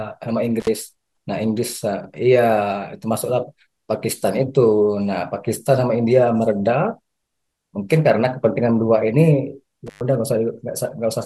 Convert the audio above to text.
sama Inggris. Nah, Inggris, ah, iya, itu masuklah Pakistan itu. Nah, Pakistan sama India mereda, mungkin karena kepentingan dua ini, udah nggak usah nggak usah nggak usah